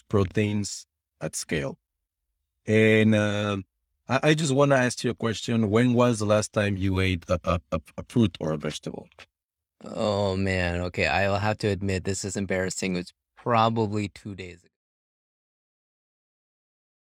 proteins at scale. And uh, I, I, just want to ask you a question. When was the last time you ate a, a, a fruit or a vegetable? Oh, man. Okay. I'll have to admit this is embarrassing. It's probably two days ago. Well, you, you need to, to